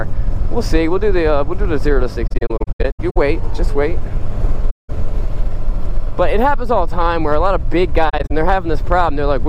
We'll see. We'll do the uh, we'll do the zero to sixty in a little bit. You wait, just wait. But it happens all the time where a lot of big guys and they're having this problem. They're like,